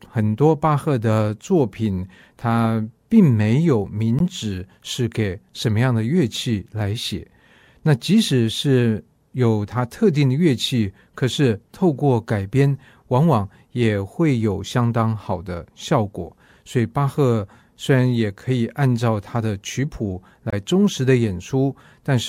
很多巴赫的作品，他并没有明指是给什么样的乐器来写。那即使是有他特定的乐器，可是透过改编。往往也会有相当好的效果，所以巴赫虽然也可以按照他的曲谱来忠实的演出，但